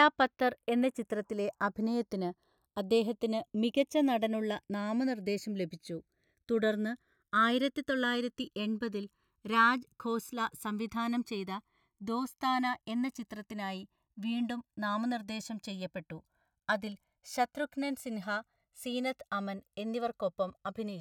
പത്തർ എന്ന ചിത്രത്തിലെ അഭിനയത്തിന് അദ്ദേഹത്തിന് മികച്ച നടനുള്ള നാമനിർദ്ദേശം ലഭിച്ചു ,തുടർന്ന് ആയിരത്തി തൊള്ളായിരത്തി എണ്‍പതിൽ രാജ് ഖോസ്ല സംവിധാനം ചെയ്ത ദോസ്താന എന്ന ചിത്രത്തിനായി വീണ്ടും നാമനിർദ്ദേശം ചെയ്യപ്പെട്ടു, അതിൽ ശത്രുഘ്നൻ സിൻഹ, സീനത്ത് അമൻ എന്നിവർക്കൊപ്പം അഭിനയിച്ചു.